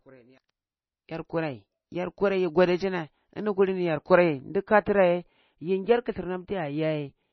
kure niyar yar kurai yar kurai godicina ini kulini yar kurai di ka traye yin ngyar kitir iya